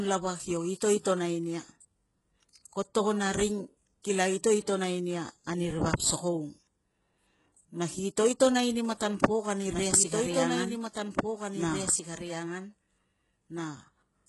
lava kio itoitonai nia, ko togon a ring kila itoitonai nia ani ri vap sokoung, na ki itotonai ani matan pok aniria asi kari angan na,